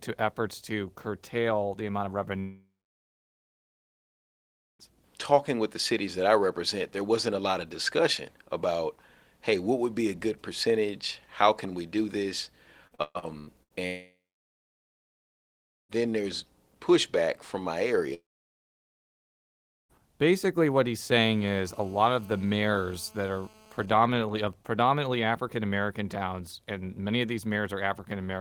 to efforts to curtail the amount of revenue Talking with the cities that I represent, there wasn't a lot of discussion about, hey, what would be a good percentage? How can we do this? Um, then there's pushback from my area, Basically, what he's saying is a lot of the mayors that are predominantly of predominantly African American towns, and many of these mayors are African American